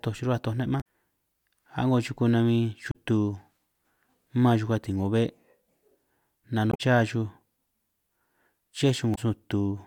atoj xuj run' atoj ne' mánj, a'ngo yuku nan huin yutu man xuj katin 'ngo be', nano' cha xuj ché xuj sun tu,